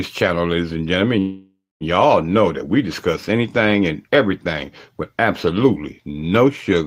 channel, ladies and gentlemen, y'all know that we discuss anything and everything with absolutely no sugar,